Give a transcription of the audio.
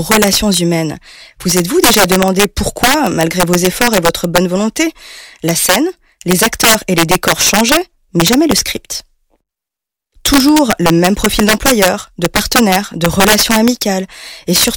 relations humaines, vous êtes-vous déjà demandé pourquoi, malgré vos efforts et votre bonne volonté, la scène, les acteurs et les décors changeaient, mais jamais le script Toujours le même profil d'employeur, de partenaire, de relation amicale, et